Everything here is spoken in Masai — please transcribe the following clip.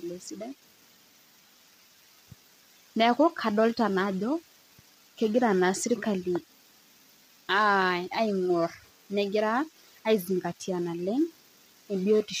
esidai. Neeku kadolita naa ajo kegira naa serikali aing'orr negira ai zingatia naleng' biotisho